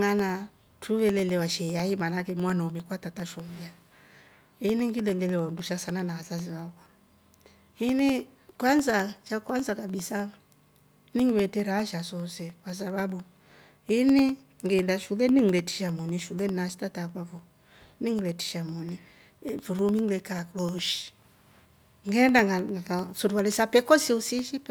truvelelwa sha iyai mwana umu kwa tata sho mlya, ini ngile lelewa undusha na vasasi wakwa, ini kwansa cha kwansa kabisa ngiivetre raha sooso kwa sababu ini ngeenda shule ngile trisha moni shule na shi taa akwa fo iningile trisha moni, mfuru umu ngile kaa klooshi ngeenda suruvale za pekosi usiishi